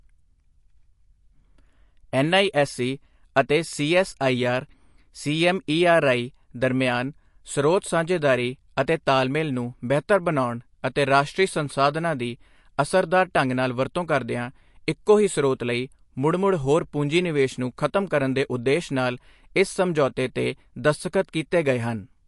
NISE ਅਤੇ CSIR CMERI ਦਰਮਿਆਨ ਸਰੋਤ ਸਾਂਝੇਦਾਰੀ ਅਤੇ ਤਾਲਮੇਲ ਨੂੰ ਬਿਹਤਰ ਬਣਾਉਣ ਅਤੇ ਰਾਸ਼ਟਰੀ ਸੰਸਾਧਨਾਂ ਦੀ ਅਸਰਦਾਰ ਢੰਗ ਨਾਲ ਵਰਤੋਂ ਕਰਦਿਆਂ ਇਕੋ ਹੀ ਸਰੋਤ ਲਈ ਮੁੜ ਮੁੜ ਹੋਰ ਪੂੰਜੀ ਨਿਵੇਸ਼ ਨੂੰ ਖਤਮ ਕਰਨ ਦੇ ਉਦੇਸ਼ ਨਾਲ ਇਸ ਸਮਝੌਤੇ ਤੇ ਦਸਤਖਤ ਕੀਤੇ ਗਏ ਹਨ।